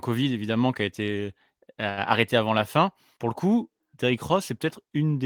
Covid, évidemment, qui a été arrêtée avant la fin. Pour le coup, Derrick Ross, est peut-être une des